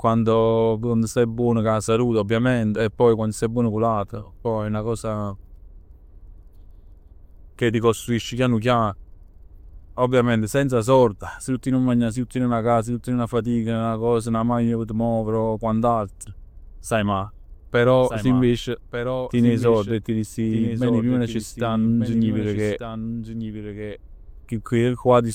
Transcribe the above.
Quando quando staje buon cu 'a salute ovviamente e poi quando staje buon cu l'ate poi è 'na cosa che ricostruisci chian chian. Ovviamente senza sord, si nun tien 'o magnà, si nun tien 'na cas, si nun tien 'na fatic, 'na cos, 'na machin p' t' movere o quant'altro staje male. Però se invece tien 'e sord e tien sti ben 'e prima necessità nun significa che, che che cu 'ati